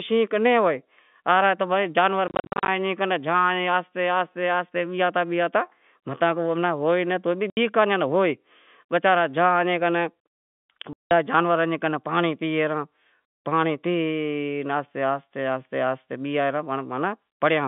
شینہں کنہیں ہوئے۔ ایئں جانور بدہا ئی ایئں جائیں آہستے آہستے بیہازتا بیہازتا متاں کا شینہں ہوئے ناں ماناں بیہہ ایئاں ناں انزا ہوئے۔ بدہا جاں ایئے کناں وچارا جانور پانڑی پیئے رہاں، پانڑی پی آہستے آہستے آہستے آہستے پیئے رہاں ماناں پڑیاں